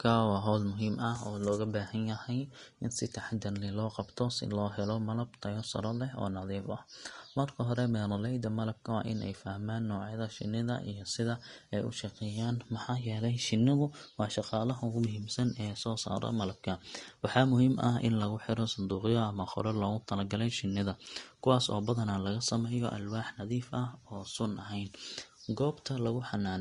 waa hawl muhiim ah oo looga baahan yahay in si taxadar leh loo qabto si loo helo malab tayo sare leh oo nadiif ah. Marka hore, beeraleyda malabka waa in ay fahmaan noocyada shinnida iyo sida ay u shaqeeyaan, maxaa yeelay shinnidu waa shaqaalaha ugu muhiimsan ee soo saara malabka. Waxaa muhiim ah in lagu xiro sanduuqyo ama qolal loogu talagalay shinnida, kuwaas oo badanaa laga sameeyo alwaax nadiif ah oo aan sun ahayn. Goobta lagu xanaaneeyo